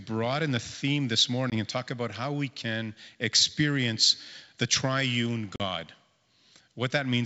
broaden the theme this morning and talk about how we can experience the triune God, what that means,